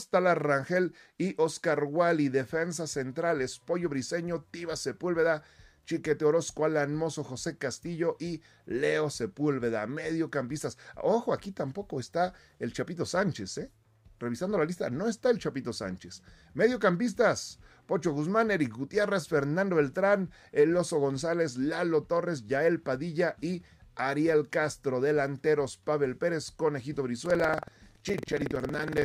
Talar Rangel y Oscar Wally. Defensa centrales, Pollo Briseño, Tiva Sepúlveda, Chiquete Orozco, Alan Mozo, José Castillo y Leo Sepúlveda. Mediocampistas. Ojo, aquí tampoco está el Chapito Sánchez, ¿eh? revisando la lista, no está el Chapito Sánchez. Mediocampistas, Pocho Guzmán, Eric Gutiérrez, Fernando Beltrán, Eloso González, Lalo Torres, Yael Padilla y Ariel Castro. Delanteros, Pavel Pérez, Conejito Brizuela, Chicharito Hernández,